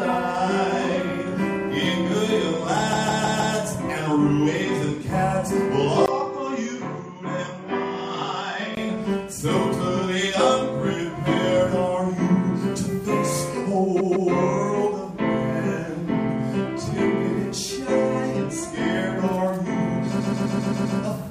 line. Ignorant lads and roues and cats will offer you food and wine. So to the